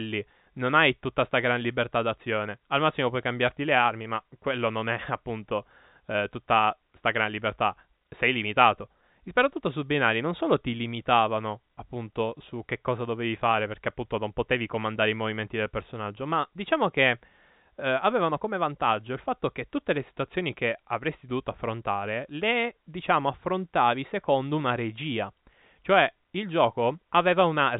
Non hai tutta sta gran libertà d'azione. Al massimo puoi cambiarti le armi, ma quello non è appunto eh, tutta sta gran libertà. Sei limitato. E soprattutto su binari non solo ti limitavano appunto su che cosa dovevi fare, perché appunto non potevi comandare i movimenti del personaggio, ma diciamo che eh, avevano come vantaggio il fatto che tutte le situazioni che avresti dovuto affrontare le diciamo affrontavi secondo una regia. Cioè il gioco aveva una